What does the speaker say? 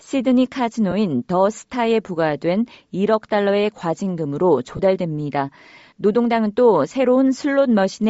시드니 카지노인 더 스타에 부과된 1억 달러의 과징금으로 조달됩니다. 노동당은 또 새로운 슬롯 머신의